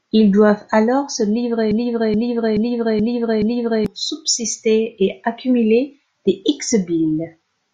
Ils doivent alors se livrer pour subsister et accumuler des X-Billes.